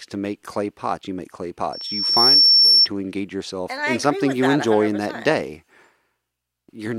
to make clay pots, you make clay pots. You find a way to engage yourself in something you enjoy 100%. in that day. You're